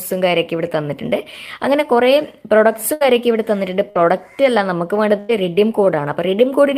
കാര്യമൊക്കെ ഇവിടെ തന്നിട്ടുണ്ട് അങ്ങനെ കുറേ പ്രൊഡക്ട്സും കാര്യമൊക്കെ ഇവിടെ തന്നിട്ടുണ്ട് പ്രൊഡക്റ്റ് അല്ല നമുക്ക് വേണ്ടത് റിഡീം കോഡാണ് അപ്പോൾ റിഡീം കോഡിന്